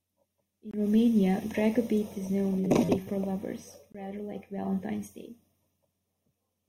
In Romania, Dragobete is known as a day for lovers, rather like Valentine's Day.